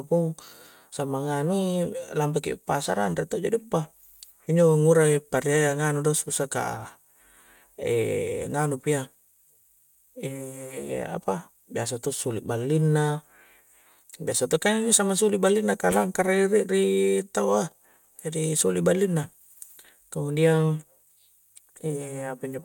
pun samang nganu'i lampa' ki pasara' anre' to' ji di uppa' injo' ngurai' paria' ya nganu' do susah kah, e' nganu' pi iya e' apa biasa itu sulli balling na biasa tong kan samang sulu'i balling' na kah langka ra' re' ri' tawwa jadi suli' balinna kemudian e' apa injo'